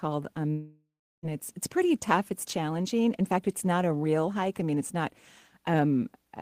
called a and it's it's pretty tough. It's challenging. In fact, it's not a real hike. I mean, it's not. Um, uh,